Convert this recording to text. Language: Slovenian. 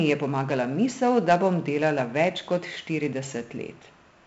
je pomagala misel, da bom delala več kot štirideset let.